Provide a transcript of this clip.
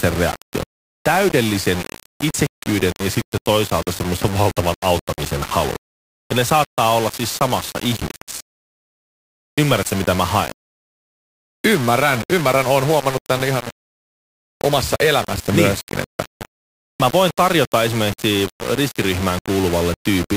reaktion. Täydellisen itsekkyyden ja sitten toisaalta semmoisen valtavan auttamisen halun. Ja ne saattaa olla siis samassa ihmisessä. Ymmärrätkö, mitä mä haen? Ymmärrän, ymmärrän. Olen huomannut tämän ihan omassa elämässä niin. myöskin. Että... Mä voin tarjota esimerkiksi riskiryhmään kuuluvalle tyypille,